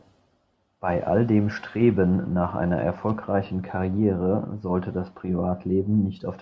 Bei all dem Streben nach einer erfolgreichen Karriere sollte das Privatleben nicht auf